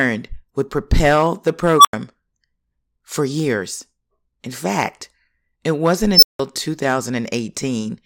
learned would propel the program for years. In fact, it wasn't 2018